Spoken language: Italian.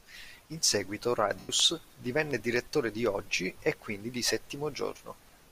In seguito Radius divenne direttore di "Oggi" e quindi di "Settimo Giorno".